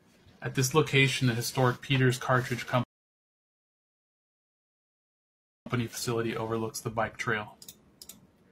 At this location the historic Peters Cartridge Company facility overlooks the bike trail.